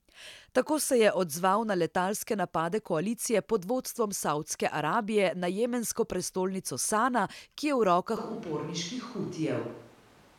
Tako se je odzval na letalske napade koalicije pod vodstvom Savdske Arabije na jemensko prestolnico Sana, ki je v rokah uporniških Hutijev.